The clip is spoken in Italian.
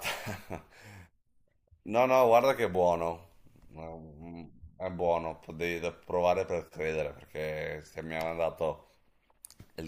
No, no, guarda che è buono. Mm, È buono, po- devi da- provare per credere, perché se mi hanno dato il